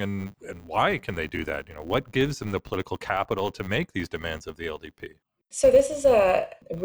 and, and why can they do that? You know, what gives them the political capital to make these demands of the LDP? So, this is a